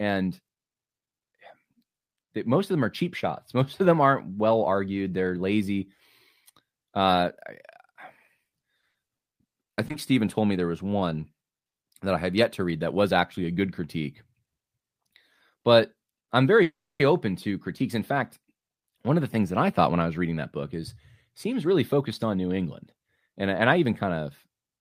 and most of them are cheap shots. Most of them aren't well argued. They're lazy. Uh, I, I think Stephen told me there was one that I have yet to read that was actually a good critique but I'm very open to critiques. In fact, one of the things that I thought when I was reading that book is seems really focused on New England, and and I even kind of